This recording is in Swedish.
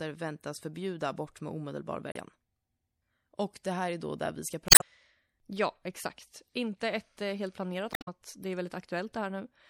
väntas förbjuda abort med omedelbar verkan. Och det här är då det vi ska Ja, exakt. Inte ett eh, helt planerat att det är väldigt aktuellt det här nu.